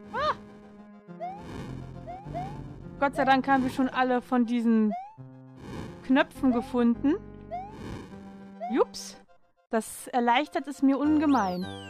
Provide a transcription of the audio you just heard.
Ah! Gott sei Dank haben wir schon alle von diesen Knöpfen gefunden. Jups. Das erleichtert es mir ungemein.